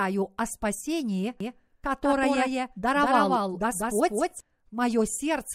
о спасении, которое даровал Господь, мое сердце